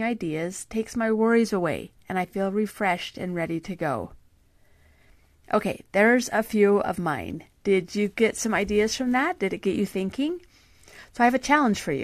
ideas takes my worries away, and I feel refreshed and ready to go. Okay, there's a few of mine. Did you get some ideas from that? Did it get you thinking? So I have a challenge for